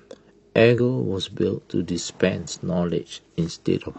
edgar was built to dispense knowledge instead of